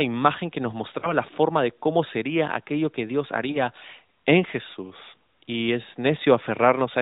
imagen que nos mostraba la forma de cómo sería aquello que Dios haría en Jesús. Y es necio aferrarnos a